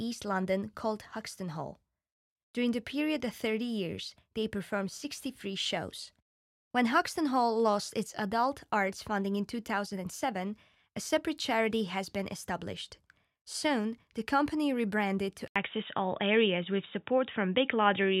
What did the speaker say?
East London called Hoxton Hall. During the period of 30 years, they performed 63 shows. When Hoxton Hall lost its adult arts funding in 2007, a separate charity has been established. Soon, the company rebranded to access all areas with support from Big Lottery